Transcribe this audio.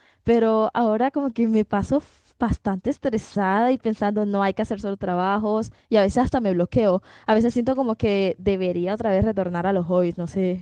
pero ahora como que me paso f- bastante estresada y pensando, no hay que hacer solo trabajos y a veces hasta me bloqueo, a veces siento como que debería otra vez retornar a los hobbies, no sé